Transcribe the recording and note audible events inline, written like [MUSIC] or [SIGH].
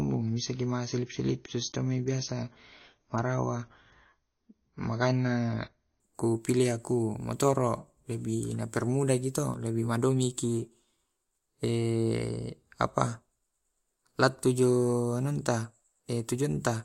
lambung bisaki maselip selip, sistem biasa warawa magaenna ku pilih yakku motoro lebih mudahki to lebih madongiki [HESITATION] apa lattuju anunta di tujuanta